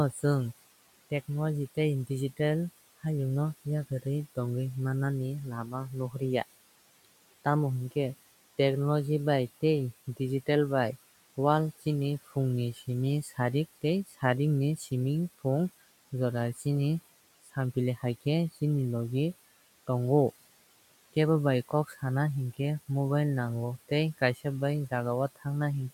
chwng technology tei digital hayung no yakarwui tongwui manani lama nuhur ya. Tamo hinkhe technology bai tei digital bai world chini fungni siming sarik tei sarik ni siming fung jora chini sampili hai khe chini logi o tongo. Kebobai kok sana hinkhe mobile nango tei kaisa jagao thangna hingkhe